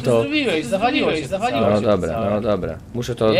to. Co ty zrobiłeś? Zawaliło się to całe. No dobra.